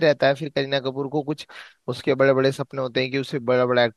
रहता है फिर करीना कपूर को कुछ उसके बड़े बड़े सपने होते हैं कि उसे बड़ा बड़ा एक्टर